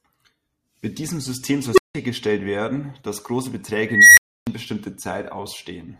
Mit diesem System soll sichergestellt werden, dass große Beträge unbestimmte Zeit ausstehen.